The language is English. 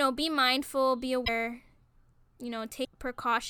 know, be mindful, be aware, you know, take precaution